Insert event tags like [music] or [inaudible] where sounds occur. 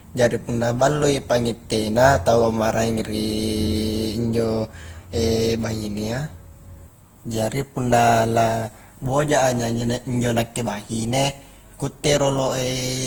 Jari punna balloi pangittena, tau maraeng ri injo [hesitation] bainea, jari punna la boja a njo nakke bahine kutte rolo